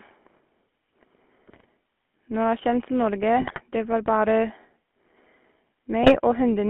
Når jeg kjem til Norge, det var bare meg og hunden